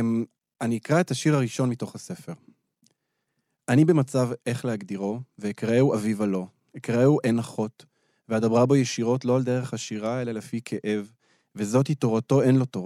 אני אקרא את השיר הראשון מתוך הספר. אני במצב איך להגדירו, ואקראהו אביבה לא. אקראהו אין אחות, ואדברה בו ישירות לא על דרך השירה, אלא לפי כאב. וזאתי תורתו אין לו תורה.